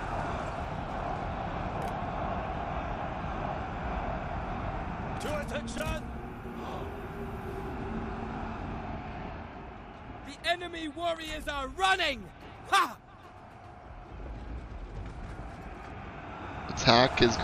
enemy warriors are running! Ha! Attack is